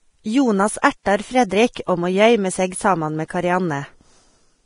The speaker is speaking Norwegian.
Jonas ertar Fredrik, og må gøyme seg saman med Karianne